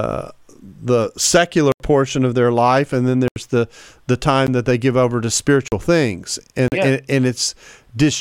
the the secular portion of their life, and then there's the the time that they give over to spiritual things, and yeah. and, and it's